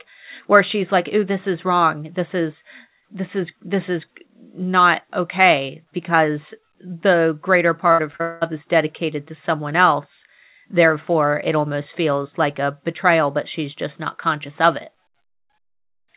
where she's like, ooh, this is wrong. This is this is this is not okay because the greater part of her love is dedicated to someone else. Therefore, it almost feels like a betrayal, but she's just not conscious of it.